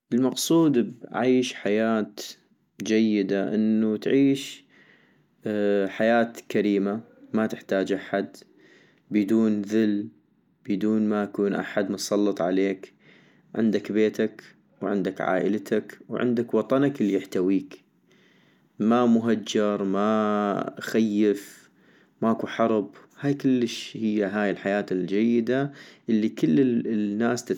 المقصود بعيش حياة جيدة ، انو تعيش حياة كريمة ما تحتاج احد ، بدون ذل بدون ما يكون احد متسلط عليك ، عندك بيتك وعندك عائلتك وعندك وطنك الي يحتويك - ما مهجر، ما خيف ، ماكو حرب هاي كلش هي هاي الحياة الجيدة الي كل الناس